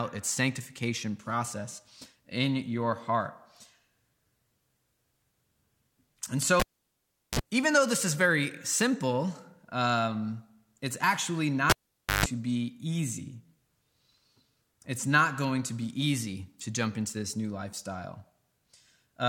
its sanctification process in your heart. And so, even though this is very simple, um, it's actually not to be easy. It's not going to be easy to jump into this new lifestyle.